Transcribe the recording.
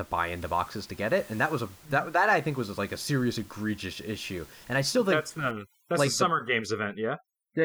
to buy into boxes to get it, and that was a hmm. that that I think was like a serious egregious issue. And I still think that's the that's like, the summer games event, yeah. Yeah,